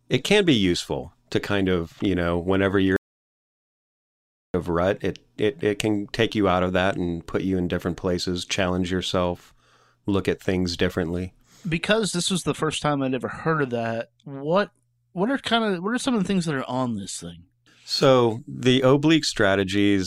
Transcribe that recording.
it can be useful to kind of you know whenever you're rut, it it it can take you out of that and put you in different places, challenge yourself, look at things differently. Because this was the first time I'd ever heard of that, what what are kind of what are some of the things that are on this thing? So the oblique strategies